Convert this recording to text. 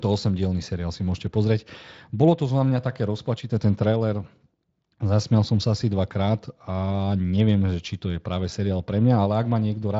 osemdielný seriál si môžete pozrieť. Bolo to za mňa také rozpačité, ten trailer, Zasmial som sa asi dvakrát a neviem, že či to je práve seriál pre mňa, ale ak má niekto